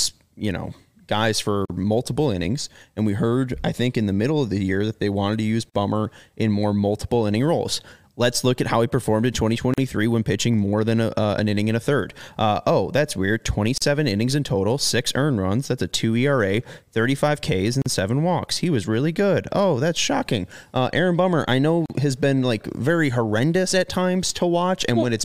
you know, guys for multiple innings. And we heard, I think, in the middle of the year that they wanted to use Bummer in more multiple inning roles. Let's look at how he performed in 2023 when pitching more than a, uh, an inning and a third. Uh, oh, that's weird. 27 innings in total, six earned runs. That's a two ERA, 35 Ks, and seven walks. He was really good. Oh, that's shocking. Uh, Aaron Bummer, I know, has been like very horrendous at times to watch, and when it's